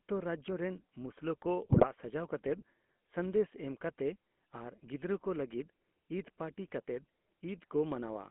ᱡᱩᱠᱛᱚᱨᱟᱡᱡᱚ ᱨᱮᱱ ᱢᱩᱥᱞᱟᱹ ᱠᱚ ᱚᱲᱟᱜ ᱥᱟᱡᱟᱣ ᱠᱟᱛᱮ, ᱥᱟᱸᱫᱮᱥ ᱮᱢ ᱠᱟᱛᱮ ᱟᱨ ᱜᱤᱫᱨᱟᱹ ᱠᱚ ᱞᱟᱹᱜᱤᱫ ᱤᱫ ᱯᱟᱨᱴᱤ ᱠᱟᱛᱮᱜ ᱤᱫ ᱠᱚ ᱢᱟᱱᱟᱣᱼᱟ